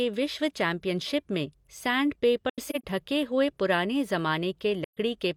के विश्व चैम्पियनशिप में सैंडपेपर से ढके हुए पुराने जमाने के लकड़ी के